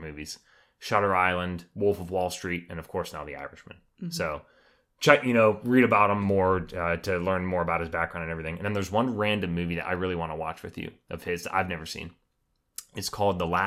movies. Shutter Island, Wolf of Wall Street, and of course now The Irishman. Mm-hmm. So check, you know, read about him more uh, to learn more about his background and everything. And then there's one random movie that I really want to watch with you of his that I've never seen. It's called The Last